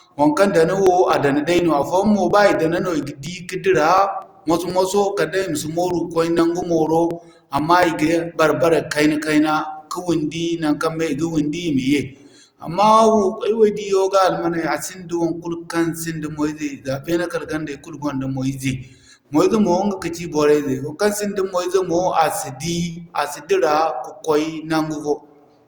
wankan dana wo a dana dayno. Afooyaŋ mo ba i dana no i ga di ka dira moso-moso kala day i ma si mooru ka kway nangu mooro amma i ga ye ka bar-bare kayna-kayna ka windi nankan mey i ga windi i ma ye. Amma aiwo diyayaŋ ga almaney a sinda wankul kan sinda mo ize, za beene kala ganda i kul gonda mo ize. Mo ize mo, inga kaci bora'ize. Bankan sinda mo ize mo a si di, a si dira ka koy nangu fo.